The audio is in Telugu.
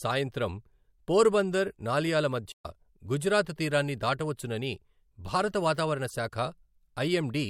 సాయంత్రం పోర్బందర్ నాలియాల మధ్య గుజరాత్ తీరాన్ని దాటవచ్చునని భారత వాతావరణ శాఖ ఐఎండీ